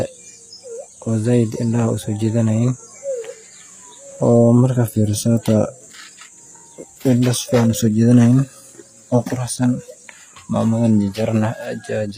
said indha u sojidayin, oo marka firsoh oo indha sifican u sojidanayin, oo quruxsan, mama